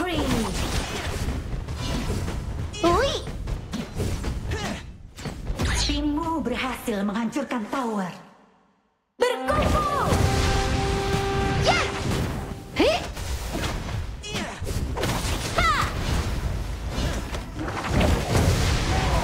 spree. Ui. Timmu berhasil menghancurkan tower. Berkumpul.